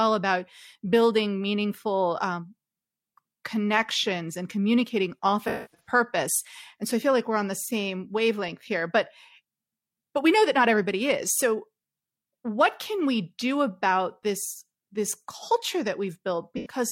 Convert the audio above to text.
well about building meaningful um, connections and communicating often purpose. And so I feel like we're on the same wavelength here, but but we know that not everybody is. So what can we do about this this culture that we've built because